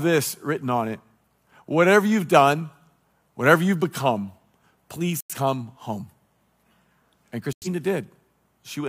this written on it Whatever you've done, whatever you've become, please come home. And Christina did. She went